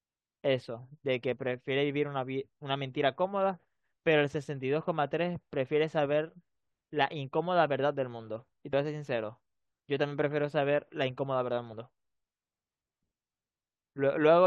eso, de que prefiere vivir una, vi- una mentira cómoda, pero el 62,3% prefiere saber la incómoda verdad del mundo. Y voy a ser sincero, yo también prefiero saber la incómoda verdad del mundo. Lue- Luego